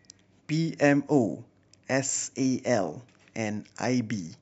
P M O S A L and I B